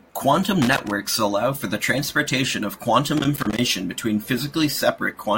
Quantum networks allow for the transportation of quantum information between physically separate quantum